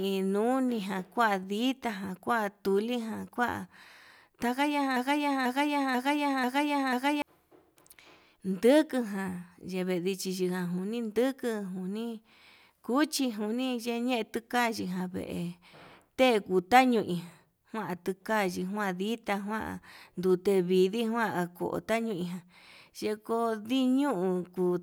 inuni ján kua ditá jan kua tuli ján, kua takayan ndukujan yeve ndichijan njuni ndukuu njuni cuchi yene tukabuu ja vee tekuta ñuin, njuna tukaye njuan ndita njuan ndute vidii njuan nduta ñoi ñayeko ndiñon